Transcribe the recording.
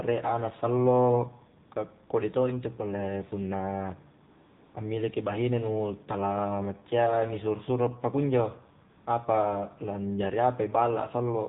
riek anak sallo ka kodi to intu pole punna ammile ki bahine nu tala maccayya ni suro-suro pakunjo, apa-lanjari apai balla a sallo